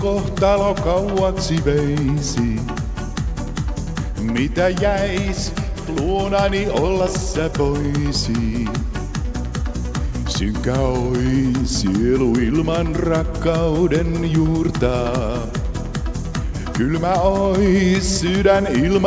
kohtalo kauaksi veisi? Mitä jäis, et luonani olla sä voisi? Synkä oi sielu ilman rakkauden juurta. Kylmä oi sydän ilman